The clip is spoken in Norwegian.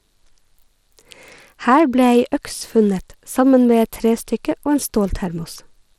Her ble ei øks funnet, sammen med et trestykke og en ståltermos.